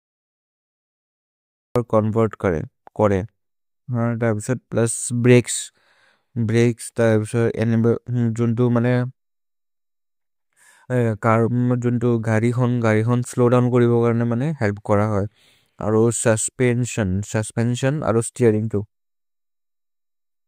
चोन्वेर्त् करे, कोरे, plus brakes. Brakes त अब्से, जुन्तो मने, जुन्तो घारि होन्, घारि होन् स्लोव् दोव्न् करिबो कर्ने, मने हेल्प् कोर है। अरो सुस्पेन्सिओन्, सुस्पेन्सिओन्, अरो स्तीरिन्ग् तु।